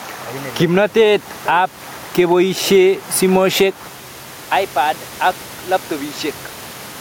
Kimnatet ab kepoishe simoshek, Ipad ak laptopishek